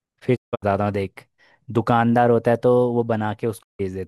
फिर से बताता हूँ देख दुकानदार होता है तो वो बना के उसको बेच देता